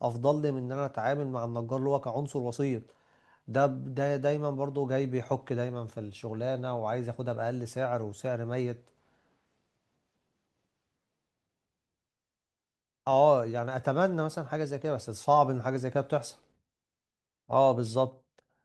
افضل لي من ان انا اتعامل مع النجار اللي هو كعنصر وسيط ده ب- ده دايما برضه جاي بيحك دايما في الشغلانه وعايز ياخدها باقل سعر وسعر ميت اه يعني اتمنى مثلا حاجه زي كده بس صعب ان حاجه زي كده بتحصل اه بالظبط